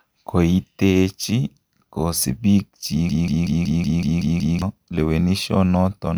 Kooiiteechi kosiibikching' lewenishionoton